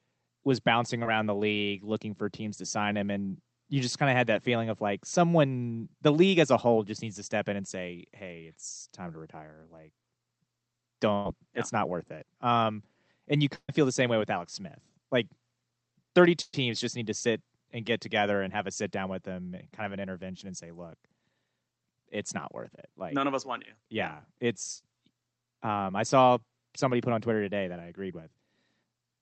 was bouncing around the league looking for teams to sign him and you just kind of had that feeling of like someone the league as a whole just needs to step in and say hey it's time to retire like don't yeah. it's not worth it um and you kind of feel the same way with Alex Smith like 32 teams just need to sit and get together and have a sit down with them kind of an intervention and say look it's not worth it like none of us want you yeah it's um, I saw somebody put on Twitter today that I agreed with.